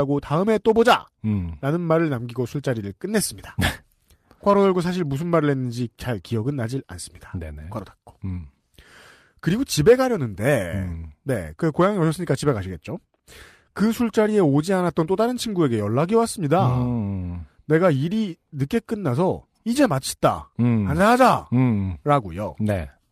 다음에 또 보자 음. 라는 말을 남기고 술자리를 끝냈습니다. 네. 괄호 열고 사실 무슨 말을 했는지 잘 기억은 나질 않습니다. 네네. 괄호 닫고. 음. 그리고 집에 가려는데 음. 네그 고향에 오셨으니까 집에 가시겠죠. 그 술자리에 오지 않았던 또 다른 친구에게 연락이 왔습니다. 음. 내가 일이 늦게 끝나서 이제 마쳤다. 음. 하자하자 라고요. 네.